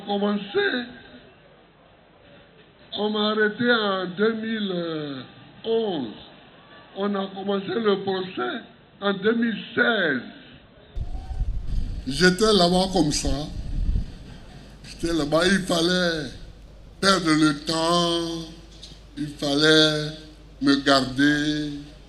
commencé, on m'a arrêté en 2011. On a commencé le procès en 2016. J'étais là-bas comme ça. J'étais là-bas, il fallait perdre le temps, il fallait me garder,